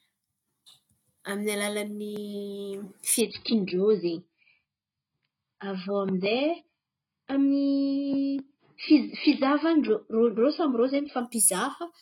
amin'ny alalan'ny fihetsikin-drô zen̈y aviô aminjay amin'ny fizahavan-drô, irô samby irô zen̈y mifampizaha,